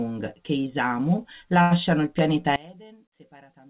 Myung che Isamu lasciano il pianeta Eden separatamente.